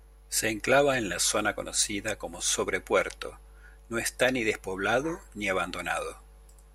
Se enclava en la zona conocida como Sobrepuerto.No esta ni despoblado ni abandonado.